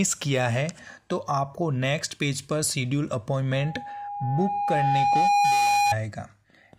किया है तो आपको नेक्स्ट पेज पर शेड्यूल अपॉइंटमेंट बुक करने को बोला जाएगा